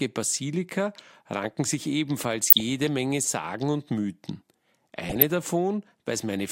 Basilika ranken sich ebenfalls jede Menge Sagen und Mythen. Eine davon weiß meine